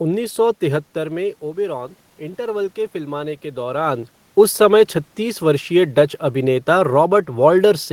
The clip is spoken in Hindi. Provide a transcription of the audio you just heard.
उन्नीस सौ तिहत्तर में, ओबेरॉन, इंटरवल के फिल्माने के दौरान, उस समय छत्तीस वर्षीय डच अभिनेता रॉबर्ट वॉल्डर्स